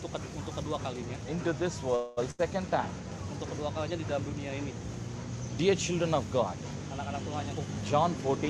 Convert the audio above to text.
untuk, untuk kedua kalinya. Into this world second time. Untuk kedua kalinya di dalam dunia ini. Dear children of God. Anak-anak Tuhan yang ku. John